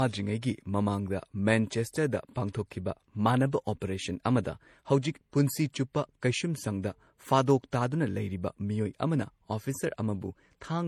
ꯐꯥꯗ꯭ꯔꯤꯉꯩꯒꯤ ꯃꯃꯥꯡꯗ ꯃꯦꯟꯆꯦꯁꯇꯔꯗ ꯄꯥꯡꯊꯣꯛꯈꯤꯕ ꯃꯥꯟꯅꯕ ꯑꯣꯄꯔꯦꯁꯟ ꯑꯃꯗ ꯍꯧꯖꯤꯛ ꯄꯨꯟꯁꯤ ꯆꯨꯞꯄ ꯀꯩꯁꯨꯝꯁꯪꯗ ꯐꯥꯗꯣꯛ ꯇꯥꯗꯨꯅ ꯂꯩꯔꯤꯕ ꯃꯤꯑꯣꯏ ꯑꯃꯅ ꯑꯣꯐꯤꯁꯔ ꯑꯃꯕꯨ ꯊꯥꯡ